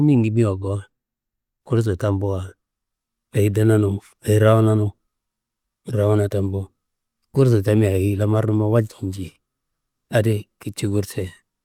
gigimi ko, gursu tambuwa ayi ndunanum, ayi rawunonum, rawuno tambu. Gursu tammia lamarnuma walcu nji, adi kici gursiye,